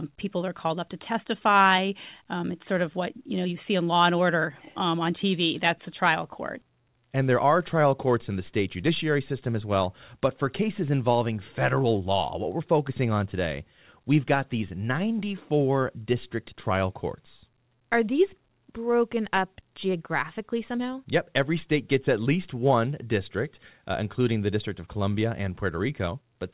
people are called up to testify. Um, it's sort of what you know you see in Law and Order um, on TV. That's the trial court and there are trial courts in the state judiciary system as well. But for cases involving federal law, what we're focusing on today, we've got these 94 district trial courts. Are these broken up geographically somehow? Yep. Every state gets at least one district, uh, including the District of Columbia and Puerto Rico. But